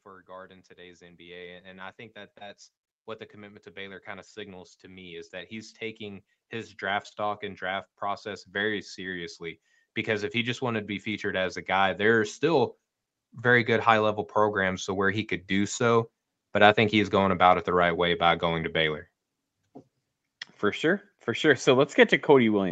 for Regard in today's NBA, and I think that that's what the commitment to Baylor kind of signals to me is that he's taking his draft stock and draft process very seriously. Because if he just wanted to be featured as a guy, there are still very good high level programs so where he could do so. But I think he's going about it the right way by going to Baylor. For sure. For sure. So let's get to Cody Williams